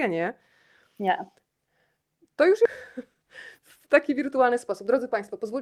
ja nie. Nie. To już w taki wirtualny sposób. Drodzy Państwo, pozwólcie,